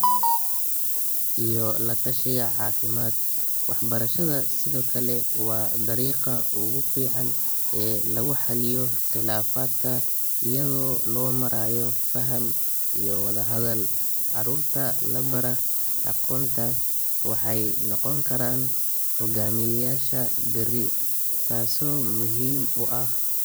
iyo la-tashiga caafimaad. Waxbarashada sidoo kale waa dariiqa ugu fiican ee lagu xalliyo khilaafaadka iyadoo loo marayo faham iyo wada-hadal. Carruurta la baraa aqoonta waxay noqon karaan hogaamiyeyaasha berri, taasoo muhiim u ah